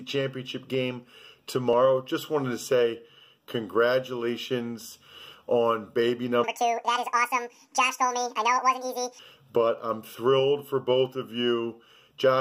Championship game tomorrow. Just wanted to say congratulations on baby number two. That is awesome. Josh told me, I know it wasn't easy, but I'm thrilled for both of you. Josh